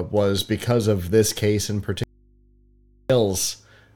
was because of this case in particular. sales